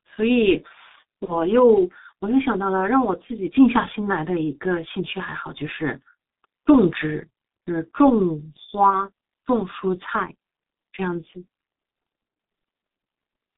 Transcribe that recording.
所以我又我又想到了让我自己静下心来的一个兴趣爱好，就是种植，就是种花、种蔬菜这样子。